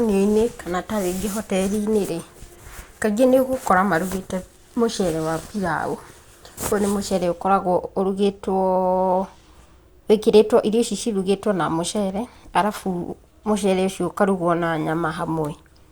mĩcamanio-inĩ kana ta rĩngĩ hotel rĩ, kaingĩ nĩ ũgukora marugĩte mũcere wa pilau. Ũyũ nĩ mũcere ũkoragwo ũrugĩtwo, wĩkĩrĩtwo, irio ici cirugĩtwo na mũcere, alafu mũcere ũcio ũkarugwo na nyama hamwe